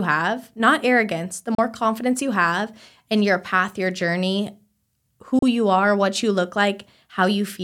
have, not arrogance, the more confidence you have and your path, your journey, who you are, what you look like, how you